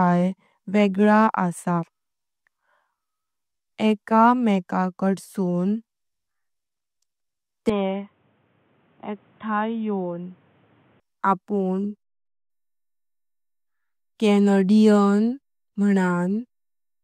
काये वेगळा असा एका मेका काडसून, ते एकठाई यों अपन कैनेडियन मनान